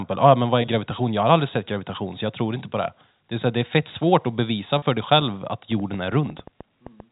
Ah, men vad är gravitation? Jag har aldrig sett gravitation, så jag tror inte på det. Det är, så här, det är fett svårt att bevisa för dig själv att jorden är rund. Mm.